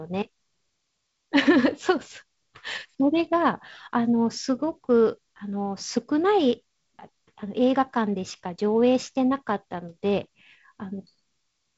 よね。そうそう。それが、あの、すごく、あの、少ない、ああの、映画館でしか上映してなかったので、あの、